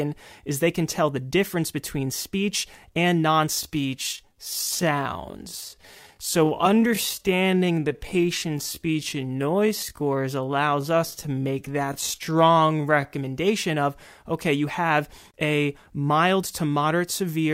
is they can tell the difference between speech and non-speech sounds. So understanding the patient's speech and noise scores allows us to make that strong recommendation of okay, you have a mild to moderate severe